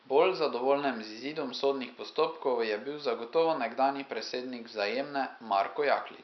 Bolj zadovoljen z izidom sodnih postopkov je bil zagotovo nekdanji predsednik Vzajemne Marko Jaklič.